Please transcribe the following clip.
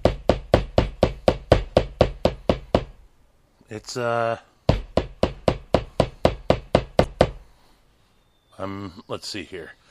It's uh. am um, let's see here.